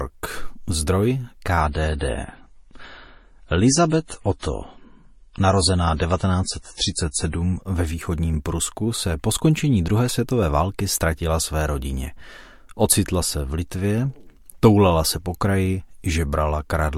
Zdroj KDD Elizabeth Otto Narozená 1937 ve východním Prusku se po skončení druhé světové války ztratila své rodině. Ocitla se v Litvě, toulala se po kraji, žebrala, kradla